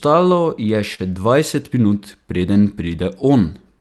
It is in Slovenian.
Ostalo je še dvajset minut, preden pride on.